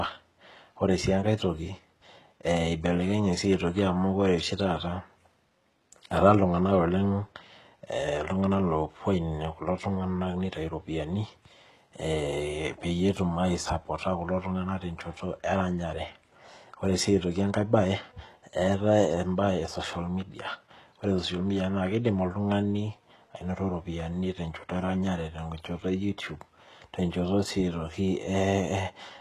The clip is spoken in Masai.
ore si enkae toki eibelekenye amu ore oshi taata etaa iltung'ana oleng iltung'ana opuo ainepu kulo tung'ana neitau ropiani ee peyie etum aisapotaa kulo tung'ana tenjoto eranyare ore sii enkae mbae etae mbae ee social media ore social media naa kidim oltung'ani anototo ropiani tenjoto eranyare tenjoto ee we YouTube ootenjoto sii aitoki ee